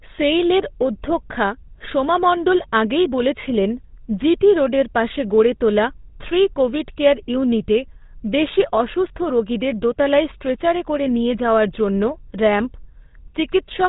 সেইলের অধ্যক্ষা সোমা মণ্ডল আগেই বলেছিলেন, জি টি রোডের পাশে গড়ে তোলা থ্রি কোভিড কেয়ার ইউনিটে বেশি অসুস্থ রোগীদের দোতলায় স্ট্রেচারে করে নিয়ে যাওয়ার জন্য র‍্যাম্প, চিকিৎসক